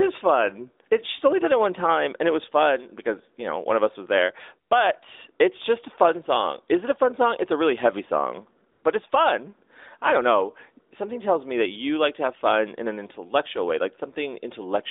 is fun? It, she's only done it one time, and it was fun because you know one of us was there. But it's just a fun song. Is it a fun song? It's a really heavy song, but it's fun. I don't know. Something tells me that you like to have fun in an intellectual way. Like something intellectual